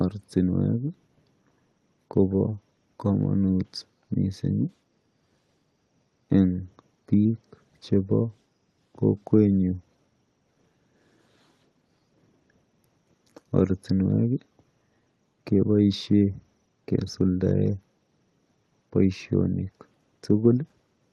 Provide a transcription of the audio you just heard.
oratinwek Koba kamanut mising en bik chebo Kokwenyun oratinwek kobaishen kosuldaen Baishonik tugul